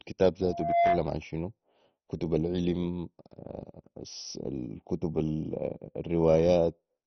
الكتاب زاتو بتكلم عن شنو كتب العلم الكتب الرويات